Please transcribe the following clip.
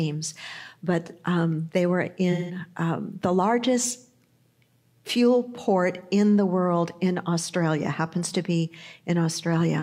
names, but um, they were in um, the largest fuel port in the world in Australia, happens to be in Australia.